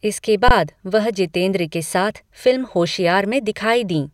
इसके बाद वह जितेंद्र के साथ फिल्म होशियार में दिखाई दीं।